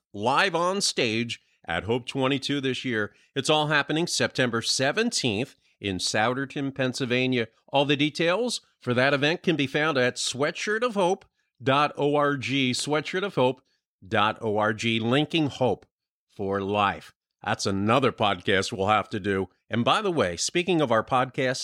live on stage at Hope 22 this year. It's all happening September 17th in Souderton, Pennsylvania. All the details for that event can be found at sweatshirtofhope.org, sweatshirtofhope.org, linking hope for life. That's another podcast we'll have to do. And by the way, speaking of our podcast,